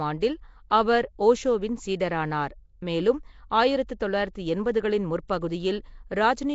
ஆண்டில், அவர் ஓஷோவின் சீடரானார், மேலும் 1980 களின் முற்பகுதியில்,